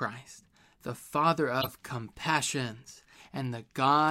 Christ the Father of compassions and the God